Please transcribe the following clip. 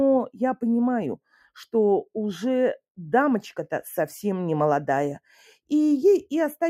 Но я понимаю, что уже дамочка-то совсем не молодая, и ей и